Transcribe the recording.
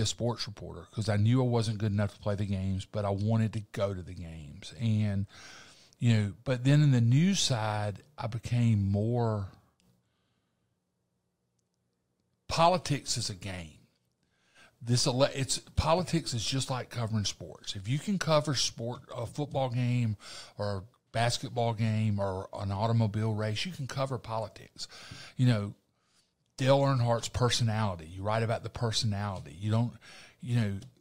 a sports reporter because I knew I wasn't good enough to play the games, but I wanted to go to the games. And, you know, but then in the news side, I became more politics is a game. This ele- it's politics is just like covering sports. If you can cover sport a football game or a basketball game or an automobile race, you can cover politics. You know, Dale Earnhardt's personality. You write about the personality. You don't, you know,